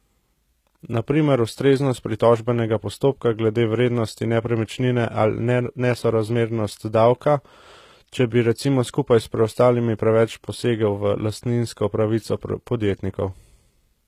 Na primer ustreznost pritožbenega postopka glede vrednosti nepremičnine ali nesorazmernost davka, če bi recimo skupaj s preostalimi preveč posegel v lastninsko pravico podjetnikov.